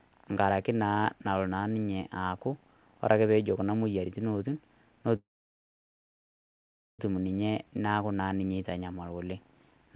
enkaraki naa nalo naa ninye aaku, ore ake peejo kuna moyiaritin ewutu, netum ninye neaku eitu naa eitanyamal ninye.